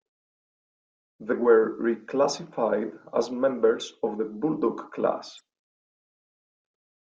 They were reclassified as members of the Bulldog Class.